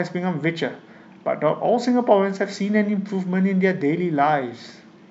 has become richer but not all Singaporeans have seen an improvement in their daily lives